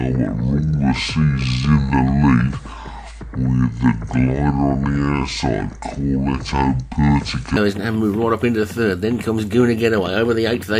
but Rule the Seas is in the lead with the glider on the outside. Corletto Pertico is now moved right up into third. Then comes Guna Getaway. Over the eighth they